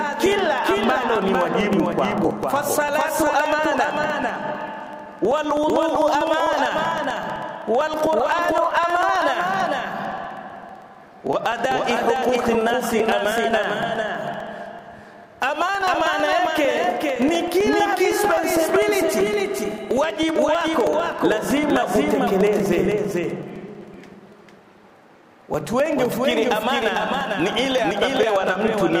kila ambalo ni wajibu kwako. Fasalatu amana, walwudhuu amana, walquranu amana, wa adai huquqi nnasi amana Amana maana yake ni kila responsibility, wajibu wako lazima utekeleze. Watu wengi ufikiri amana ni ile atapewa na mtu